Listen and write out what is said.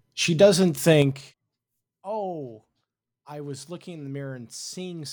she doesn't think, oh, I was looking in the mirror and seeing